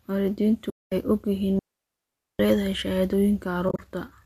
Waalidiintu waxay og yihiin leedahay shahaadooyinka carruurta.